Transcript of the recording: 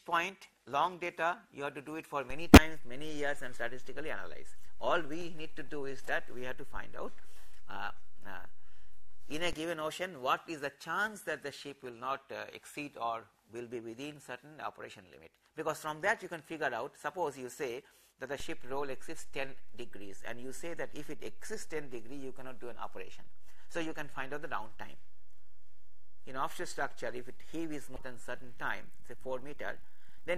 point long data you have to do it for many times many years and statistically analyze. All we need to do is that we have to find out uh, uh, in a given ocean what is the chance that the ship will not uh, exceed or will be within certain operation limit because from that you can figure out suppose you say that the ship roll exceeds 10 degrees and you say that if it exceeds 10 degree you cannot do an operation. So, you can find out the downtime. In offshore structure if it heave is more certain time say 4 meter then